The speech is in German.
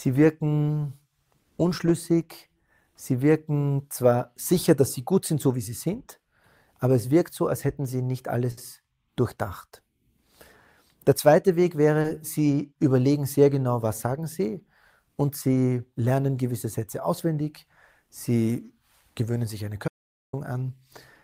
sie wirken unschlüssig, sie wirken zwar sicher, dass sie gut sind, so wie sie sind, aber es wirkt so, als hätten sie nicht alles durchdacht. Der zweite Weg wäre, Sie überlegen sehr genau, was sagen Sie und Sie lernen gewisse Sätze auswendig, Sie gewöhnen sich eine Körperhaltung an,